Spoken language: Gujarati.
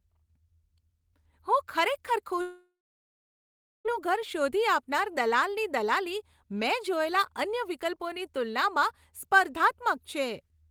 હું ખરેખર ખુશ ભાડાનું ઘર શોધી આપનાર દલાલની દલાલી મેં જોયેલા અન્ય વિકલ્પોની તુલનામાં સ્પર્ધાત્મક છે.